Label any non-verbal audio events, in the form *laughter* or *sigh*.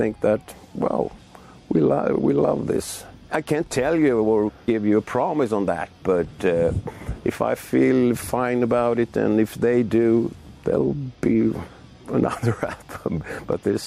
think that, well, we, lo we love this I can't tell you or give you a promise on that, but uh, if I feel fine about it and if they do, there'll be another *laughs* album. But there's